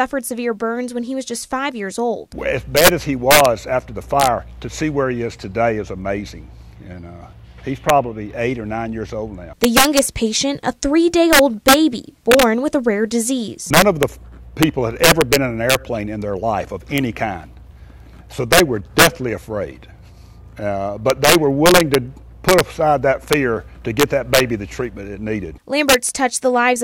suffered severe burns when he was just five years old. As bad as he was after the fire, to see where he is today is amazing. And uh, He's probably eight or nine years old now. The youngest patient, a three day old baby born with a rare disease. None of the people had ever been in an airplane in their life of any kind. So they were deathly afraid. Uh, but they were willing to put aside that fear to get that baby the treatment it needed. Lambert's touched the lives